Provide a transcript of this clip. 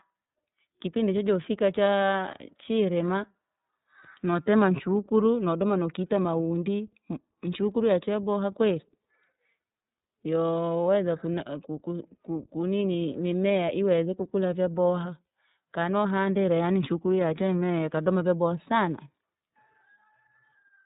kipindi chojofika cha- chirima, notema nchukuru, nodema nokita mawandi, nhu- nchukuru yachu yaboha kweri? Yoweza kuna kuku kukuini mimea iweze kukula vyaboha, kani wahandire nchekuru yachu mimea yakodome vyaboha sana.